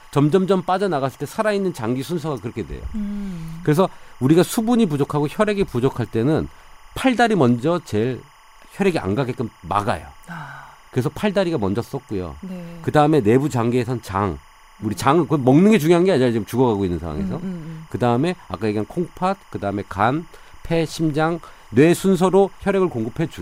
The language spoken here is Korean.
점점점 빠져나갔을 때 살아있는 장기 순서가 그렇게 돼요. 음. 그래서 우리가 수분이 부족하고 혈액이 부족할 때는 팔다리 먼저 제일 혈액이 안 가게끔 막아요. 아. 그래서 팔다리가 먼저 썼고요. 네. 그 다음에 내부 장기에선 장, 우리 음. 장, 그 먹는 게 중요한 게 아니라 지금 죽어가고 있는 상황에서. 음, 음, 음. 그 다음에 아까 얘기한 콩팥, 그 다음에 간, 폐, 심장, 뇌 순서로 혈액을 공급해